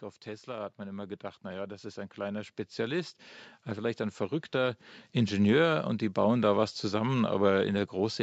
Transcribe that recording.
auf Tesla hat man immer gedacht, naja, das ist ein kleiner Spezialist, äh, vielleicht ein verrückter Ingenieur und die bauen da was zusammen, aber in der Großserie